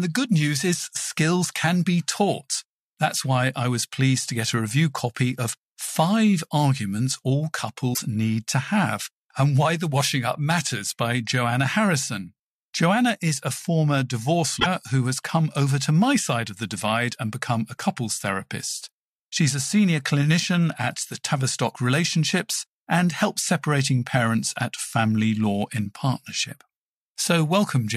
the good news is skills can be taught. That's why I was pleased to get a review copy of Five Arguments All Couples Need to Have and Why the Washing Up Matters by Joanna Harrison. Joanna is a former divorce lawyer who has come over to my side of the divide and become a couples therapist. She's a senior clinician at the Tavistock Relationships and helps separating parents at Family Law in Partnership. So, welcome,